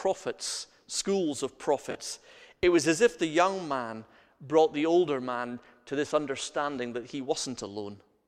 prophets, schools of prophets. It was as if the young man brought the older man to this understanding that he wasn't alone.